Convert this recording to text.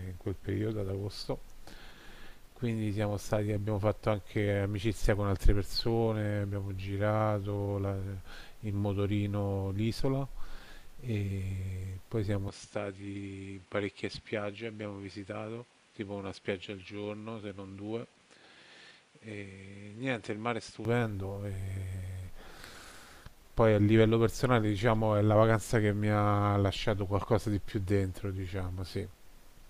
in quel periodo ad agosto, quindi siamo stati, abbiamo fatto anche amicizia con altre persone, abbiamo girato la- in motorino l'isola e poi siamo stati in parecchie spiagge, abbiamo visitato tipo una spiaggia al giorno, se non due, e niente, il mare è stupendo. E poi a livello personale, diciamo, è la vacanza che mi ha lasciato qualcosa di più dentro, diciamo, sì.